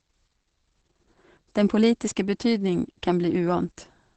Den politiske betydning kan bli uant.